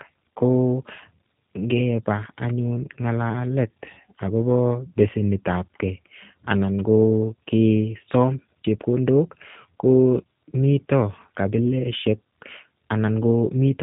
ko ngepa anyun ngalalet akopo besenitap kee anan ko kesom chepkondok ko mito kapileshek anan ko mito